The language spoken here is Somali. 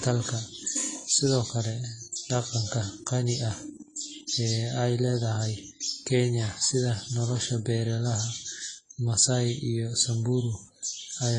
dalka. Sidoo kale, dhaqanka qani ah ee ay leedahay Kenya sida nolosha beelaha Maasai iyo Samburu ayaa